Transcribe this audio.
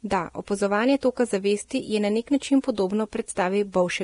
Da, opazovanje toka zavesti je na neki način podobno predstavi bolšjega